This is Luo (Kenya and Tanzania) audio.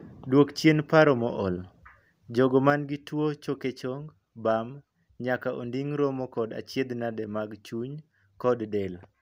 Duok chien paro mool. Jogo man gi tuo choke chong, bam, nyaka onding' romo kod achiedhnade mag chuny kod del.